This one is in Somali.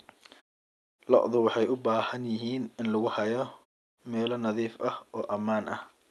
Lo'du waxay u baahan yihiin in lagu hayo meelo nadiif ah oo ammaan ah.